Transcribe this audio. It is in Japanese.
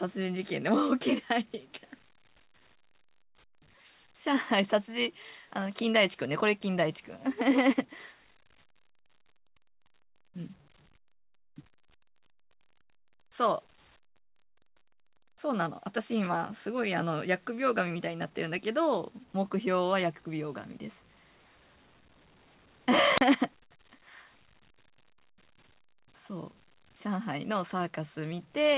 殺人事件でも起きないか。上海殺人、あの、金田一くんね。これ金田一くん。うん。そう。そうなの。私今、すごいあの、疫病神みたいになってるんだけど、目標は疫病神です。そう。上海のサーカス見て、